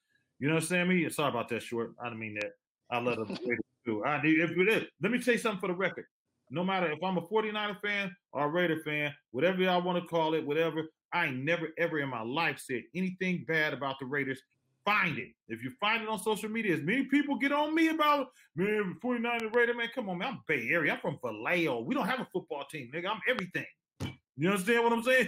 You know what I'm saying? Me, sorry about that short. I didn't mean that. I love the Raiders. I need if it is, let me say something for the record. No matter if I'm a 49er fan or a Raider fan, whatever y'all want to call it, whatever, I never ever in my life said anything bad about the Raiders. Find it. If you find it on social media, as many people get on me about man, 49er Raider, man, come on, man. I'm Bay Area. I'm from Vallejo. We don't have a football team, nigga. I'm everything. You understand what I'm saying?